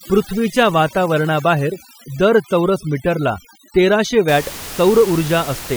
पृथ्वीच्या वातावरणाबाहेर दर चौरस मीटरला तेरा शे वॅट सौरऊर्जा असते.